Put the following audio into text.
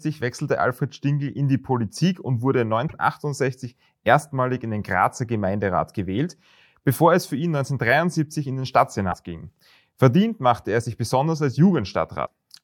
wechselte Alfred Stingel in die Politik und wurde 1968 erstmalig in den Grazer Gemeinderat gewählt, bevor es für ihn 1973 in den Stadtsenat ging. Verdient machte er sich besonders als Jugendstadtrat.